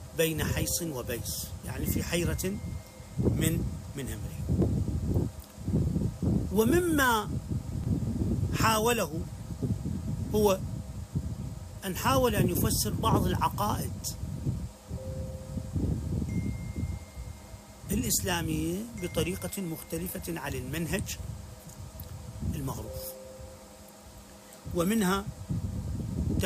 بين حيص وبيس يعني في حيرة من من أمره ومما حاوله هو أن حاول أن يفسر بعض العقائد الإسلامية بطريقة مختلفة عن المنهج المعروف ومنها